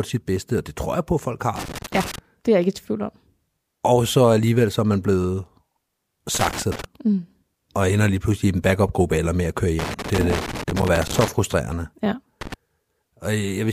sit bedste, og det tror jeg på, at folk har. Ja, det er jeg ikke i tvivl om. Og så alligevel så er man blevet sakset, mm. og ender lige pludselig i en backup-gruppe eller med at køre hjem. Det, ja. det, det må være så frustrerende. Ja. Og jeg vil